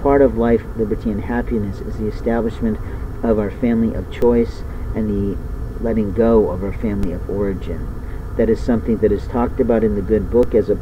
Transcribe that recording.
part of life, liberty, and happiness is the establishment of our family of choice and the letting go of our family of origin. That is something that is talked about in the good book as a